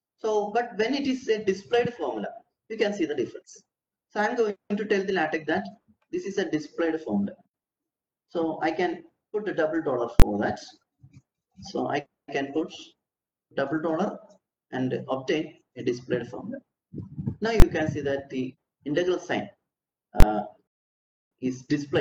so but when it is a displayed formula you can see the difference so I'm going to tell the LaTeX that this is a displayed formula so I can put a double dollar for that so I can put double dollar and obtain a displayed formula now you can see that the integral sign uh, is displayed